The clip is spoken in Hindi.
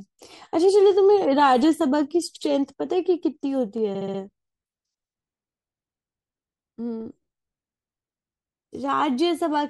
अच्छा चलो तुम्हें राज्यसभा की स्ट्रेंथ पता है कि कितनी होती है हम्म, राज्यसभा